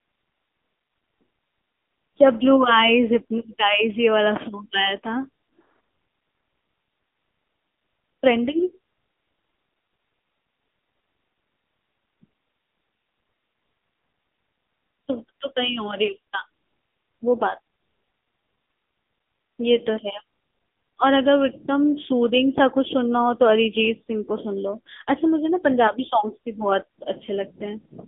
जब blue eyes hypnotize ये वाला सॉन्ग आया था ट्रेंडिंग तो, तो कहीं और ही होता वो बात ये तो है और अगर वो एकदम सूदिंग सा कुछ सुनना हो तो अरिजीत सिंह को सुन लो अच्छा मुझे ना पंजाबी सॉन्ग्स भी बहुत अच्छे लगते हैं